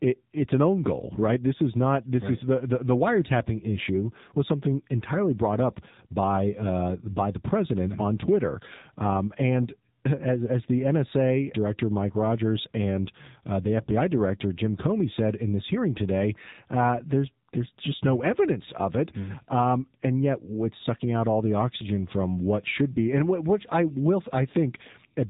it, it's an own goal, right? This is not this right. is the, the, the wiretapping issue was something entirely brought up by uh, by the president mm-hmm. on Twitter, um, and as, as the NSA director Mike Rogers and uh, the FBI director Jim Comey said in this hearing today, uh, there's there's just no evidence of it, mm. um, and yet it's sucking out all the oxygen from what should be, and what, which I will I think at